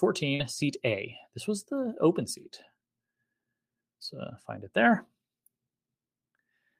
14, seat A. This was the open seat. Let's uh, find it there.